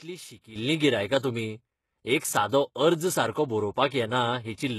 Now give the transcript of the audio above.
इतलीं शिकिल्लीं गिरायकां तुमी. एक सादो अर्ज सारको बरोवपाक येना हेची